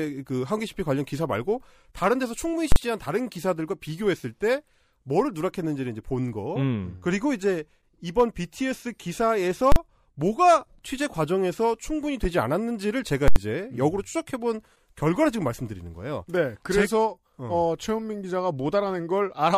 그한기시피 관련 기사 말고 다른 데서 충분히 취재한 다른 기사들과 비교했을 때 뭐를 누락했는지를 이제 본 거. 음. 그리고 이제 이번 BTS 기사에서 뭐가 취재 과정에서 충분히 되지 않았는지를 제가 이제 역으로 추적해본 결과를 지금 말씀드리는 거예요. 네. 그래서 제, 어. 어, 최현민 기자가 못 알아낸 걸